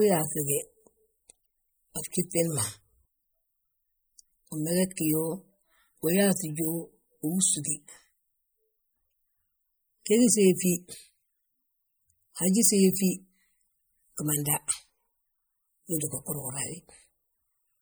uyaaŧi gi, a gjif giindi ma, umeges gi yó, uyaaŧi gi yó, uwúsi gi. Gegi séefi, haji séefi gimanda, we wéeti gogori gorawi,